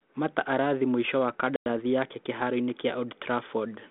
Mata arathiĩ mũico wa kandarathi yake kĩharoini kĩa Old Trafford.